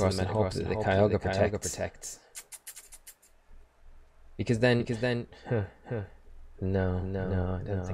the Metagross and hope that the Kyogre protects. Because then... Huh. No, no,